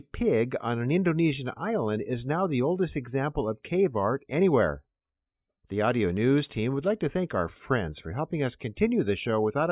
pig on an Indonesian island is now the oldest example of cave art anywhere. The audio news team would like to thank our friends for helping us continue the show without